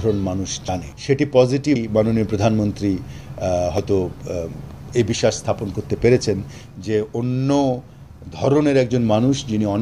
সাধারণ মানুষ জানে সেটি পজিটিভ মাননীয় প্রধানমন্ত্রী হয়তো এই বিশ্বাস স্থাপন করতে পেরেছেন যে অন্য ধরনের একজন মানুষ যিনি